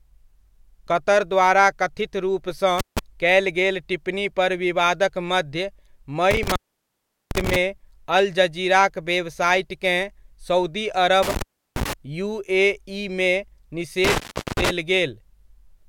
कतर द्वारा कथित रूपसँ कयल गेल टिप्पणी पर विवादक मध्य मइ अल जजीराक वेबसाइटकेँ सउदी अरब यूएइमे निषेध देल गेल।